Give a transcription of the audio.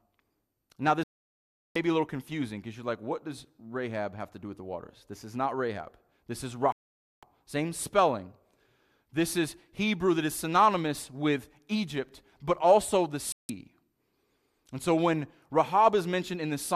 now, this may be a little confusing because you're like, what does Rahab have to do with the waters? This is not Rahab. This is Rahab. Same spelling. This is Hebrew that is synonymous with Egypt, but also the sea. And so when Rahab is mentioned in the